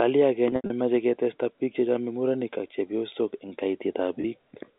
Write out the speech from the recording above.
Kalya kenya nemache ketesta bik chechame murenik ak chebiosok eng keitiet ab bik